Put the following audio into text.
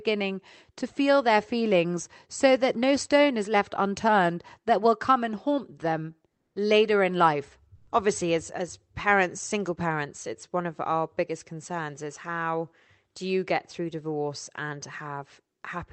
beginning to feel their feelings so that no stone is left unturned that will come and haunt them later in life. Obviously, as, as parents, single parents, it's one of our biggest concerns is how do you get through divorce and have happy